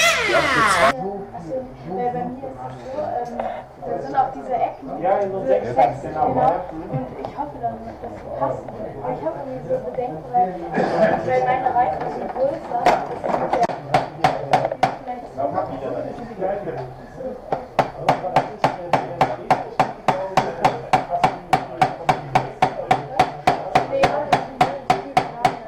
Fasching, weil äh, bei mir ist es so, ähm, da sind auch diese Ecken, ja, so sechs, sechs genau. genau. Und ich hoffe dann, dass das passt. Aber ich habe irgendwie so Bedenken, weil, weil meine Reifen sind größer, das ist mit der vielleicht so